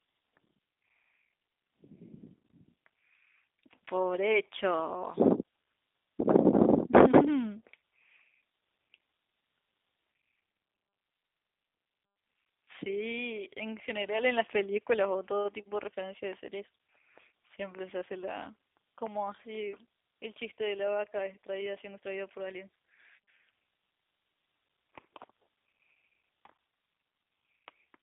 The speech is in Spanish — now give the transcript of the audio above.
Por hecho. Sí, en general en las películas o todo tipo de referencia de series Siempre se hace la... Como así, el chiste de la vaca extraída siendo extraída por aliens.